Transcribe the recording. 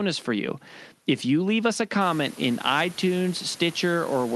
bonus for you, if you leave us a comment in iTunes, Stitcher, or